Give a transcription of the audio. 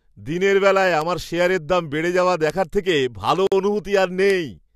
দিনের বেলায় আমার শেয়ারের দাম বেড়ে যাওয়া দেখার থেকে ভালো অনুভূতি আর নেই।